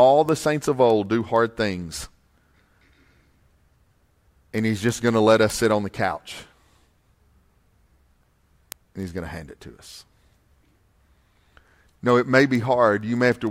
all the saints of old do hard things and he's just going to let us sit on the couch and he's going to hand it to us. No, it may be hard. You may have to